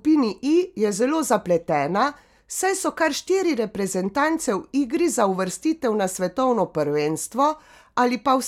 skupini I je zelo zapletena, saj so kar štiri reprezentance v igri za uvrstitev na svetovno prvenstvo ali pa